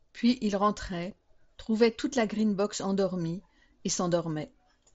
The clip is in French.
Puis il rentrait, trouvait toute la Green-Box endormie, et s’endormait.